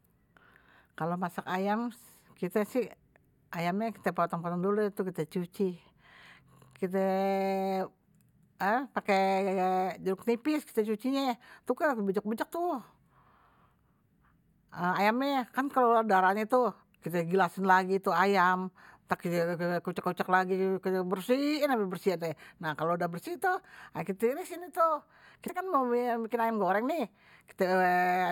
Kalo masak ayam kite sih ayamnye kite potong potong dulu kite cuci, kite pake jeruk nipis kite cucinye, dibejek bejek tuh kan keluar darahnye kite gilasin lagi tuh ayam, ntar kite kucek kucek lagi kite bersihin aje. nah kalo udah bersih kite tirisin tuh kite kan mau bikin ayam goreng nih, ayam